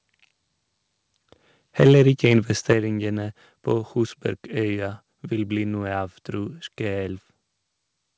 Heller ikke investeringene på Husbergøya vil bli noe av, tror Skøelv.